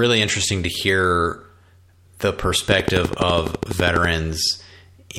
really interesting to hear the perspective of veterans